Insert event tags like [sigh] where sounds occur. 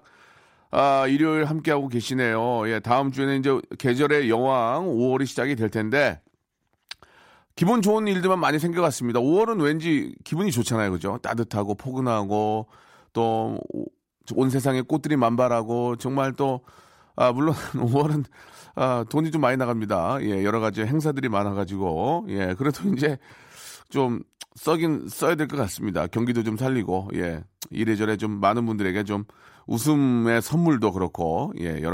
아, 일요일 함께하고 계시네요. 예, 다음 주에는 이제 계절의 여왕 5월이 시작이 될 텐데 기분 좋은 일들만 많이 생겨갔습니다. 5월은 왠지 기분이 좋잖아요. 그죠? 따뜻하고 포근하고 또 온 세상에 꽃들이 만발하고 정말 또 아, 물론 5월은 [laughs] 아, 돈이 좀 많이 나갑니다. 예, 여러 가지 행사들이 많아가지고, 예, 그래도 [laughs] 이제 좀 썩인, 써야 될 것 같습니다. 경기도 좀 살리고, 예, 이래저래 좀 많은 분들에게 좀 웃음의 선물도 그렇고, 예, 여러